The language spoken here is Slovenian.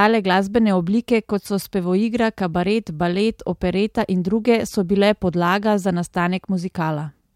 glasbene oblike, kot so spevoigra, kabaret, balet, opereta in druge, so bile podlaga za nastanek muzikala.